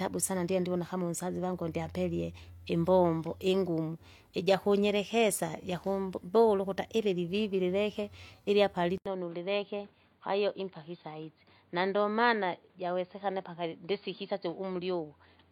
itabu sana ndie ndivona kama unsasi vangu ndyapelie, imbombo ingumu, ijakunyerekesa jakumbu mbula ukuta ililivivi ilyapa linonu lileke kwahiyo impaka isaizi nandomana jawesekana mpakali ndisikisasye umri uvu,